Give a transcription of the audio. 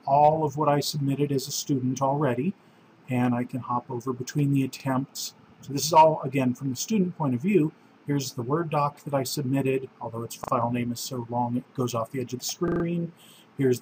all of what I submitted as a student already, and I can hop over between the attempts. So this is all, again, from the student point of view. Here's the Word doc that I submitted, although its file name is so long it goes off the edge of the screen. Here's